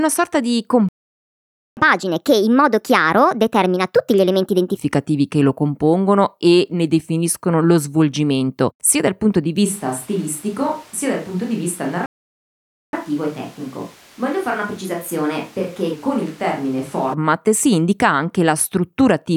una sorta di compagine che in modo chiaro determina tutti gli elementi identificativi che lo compongono e ne definiscono lo svolgimento, sia dal punto di vista stilistico, sia dal punto di vista narrativo e tecnico. Voglio fare una precisazione perché con il termine format si indica anche la struttura tipo